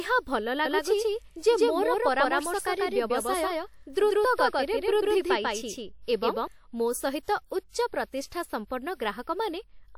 ଏହା ଭଲ ଲାଗୁଛି ଯେ ମୋର ପରାମର୍ଶକାରୀ ବ୍ୟବସାୟ ଦ୍ରୁତ ଗତିରେ ବୃଦ୍ଧି ପାଇଛି, ଏବଂ ମୋ ସହିତ ଉଚ୍ଚ ପ୍ରତିଷ୍ଠା ସମ୍ପନ୍ନ ଗ୍ରାହକମାନେ